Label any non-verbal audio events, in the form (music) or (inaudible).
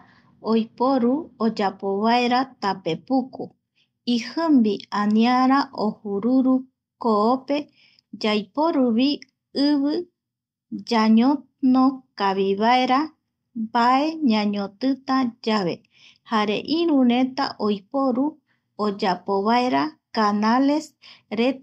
oiporu oyapovaera tape puku, ijimbi aniara ojururu koope yaiporuvi ivi yaño (hesitation) no kavi vaera mbae ñañotita yave jare iru reta oiporu oyapo vaera canales reta